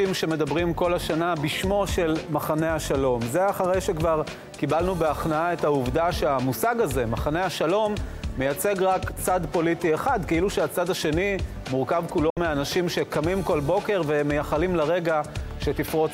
שמדברים כל השנה בשמו של מחנה השלום. זה אחרי שכבר קיבלנו בהכנעה את העובדה שהמושג הזה, מחנה השלום, מייצג רק צד פוליטי אחד, כאילו שהצד השני מורכב כולו מאנשים שקמים כל בוקר ומייחלים לרגע שתפרוץ